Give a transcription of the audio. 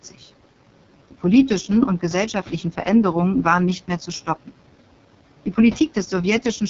Die politischen und gesellschaftlichen Veränderungen waren nicht mehr zu stoppen. Die Politik des sowjetischen